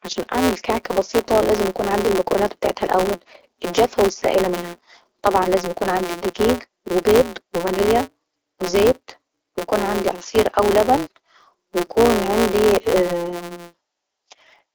عشان نعمل كعكة بسيطة لازم يبقى عندي المكونات الأول: الجافة والسائلة. طبعا لازم يكون عيندي دقيق وبيض وفانيليا وزيت ويكون عندي عصير او لبن ويكون عندي